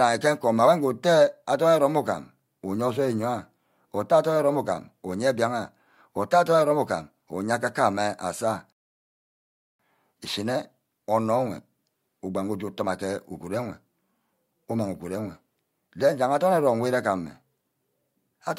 nte komo mma gu utte adorn ere-rome ugam uyour son eyiha utte adorn ere-rome ugam uge mbiagha, utte adorn ere-rome ugam uye akaka your, mme asasor ishineh onor enwe ugba ugu tuma ke uguru enweh, umang uguru enweh. den ja adorn erome rome we ire ka ameh, adorn